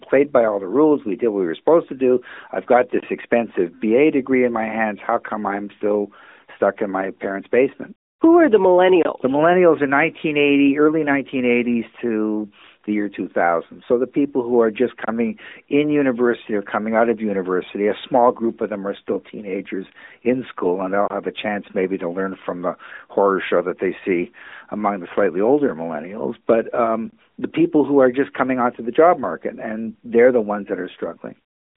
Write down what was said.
played by all the rules. We did what we were supposed to do. I've got this expensive BA degree in my hands. How come I'm still stuck in my parents' basement? Who are the millennials? The millennials are 1980, early 1980s to the year 2000. So the people who are just coming in university or coming out of university, a small group of them are still teenagers in school, and they'll have a chance maybe to learn from the horror show that they see among the slightly older millennials. But um, the people who are just coming onto the job market, and they're the ones that are struggling